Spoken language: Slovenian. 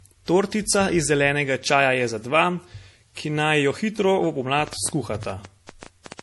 Tortica iz zelenega čaja je za dva, ki naj jo hitro v pomlad skuhata.